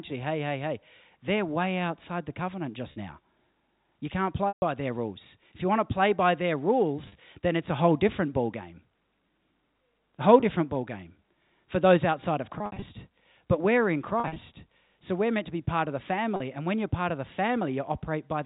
Hey, hey, hey. They're way outside the covenant just now. You can't play by their rules. If you want to play by their rules, then it's a whole different ball game. A whole different ball game for those outside of Christ. But we're in Christ. So we're meant to be part of the family. And when you're part of the family, you operate by